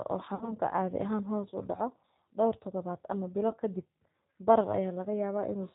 oo xanuunku caadi ahaan hoos u dhaco dhowr toddobaad ama bilo ka dib, barar ayaa laga yaabaa inuu